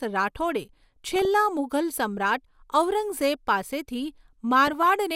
રાઠોડે છેલ્લા મુઘલ સમ્રાટ ઔરંગઝેબ પાસેથી મારવાડને